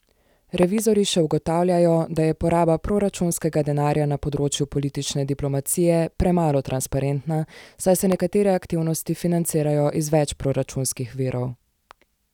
Revizorji še ugotavljajo, da je poraba proračunskega denarja na področju politične diplomacije premalo transparentna, saj se nekatere aktivnosti financirajo iz več proračunskih virov.